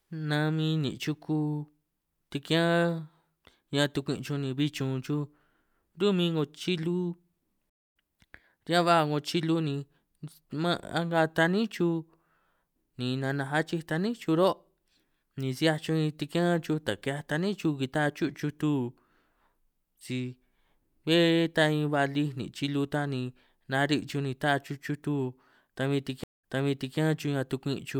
Nan min nin' chuku tikián riñan tukwin' xuj ni bi chun chuj, ru'min 'ngo chilu riñan ba 'ngo chilu ni man' a'nga taní chuj, ni nanaj achij taní chuj ro' ni si 'hiaj chuj huin tikián chuj taj ki'hiaj taní kita'a chu chutu, si bé ta huin ba lij nin' chilu ta ni nari' chuj ni ta'a chuj chutu, ta huin tikián chuj riñan tukwi' chuj